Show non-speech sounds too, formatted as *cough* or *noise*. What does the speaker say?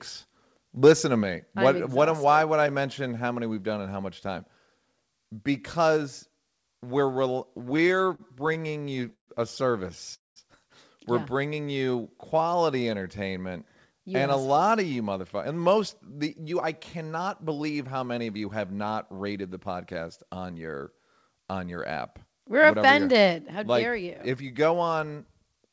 weeks. Listen to me. I'm what what why would I mention how many we've done and how much time? Because we're we're bringing you a service. *laughs* We're yeah. bringing you quality entertainment. You and a lot of you motherfuckers, and most the you, I cannot believe how many of you have not rated the podcast on your on your app. We're offended. How like, dare you? If you go on